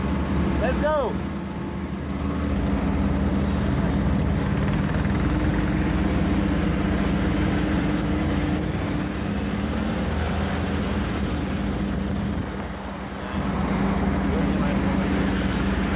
Let's go!